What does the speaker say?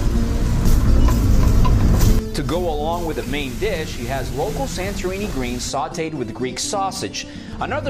go along with the main dish, he has local Santorini greens sauteed with Greek sausage. Another